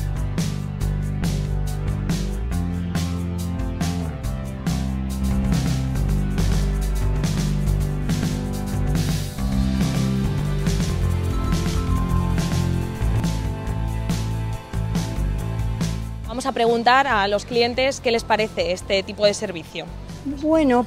a preguntar a los clientes qué les parece este tipo de servicio. Bueno,